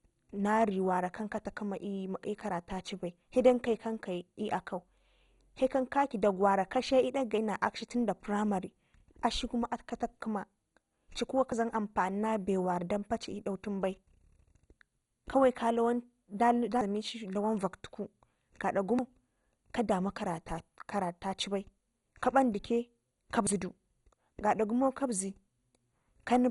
nari wara kan kati kima i'karataci bai saidai kan kayi i'akau he kan kaki wara kwa de na akshi ida gayi na akshi tun da Primary akshi atka ta gima ci kuwa ka dlam ampani na bewara dampaci ido tun bai kawai ka la wan da dlameci lawan vatku gada gumo ka da mu karataci bai kaban dike kabzudu gada kumo kabzu ka